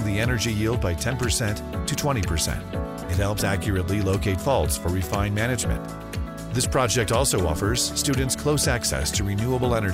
the energy yield by 10% to 20%. It helps accurately locate faults for refined management this project also offers students close access to renewable energy,